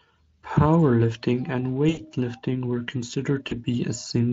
Powerlifting and weightlifting were considered be a single